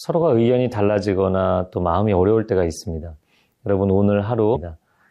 서로가 의견이 달라지거나 또 마음이 어려울 때가 있습니다. 여러분 오늘 하루 바랍니다.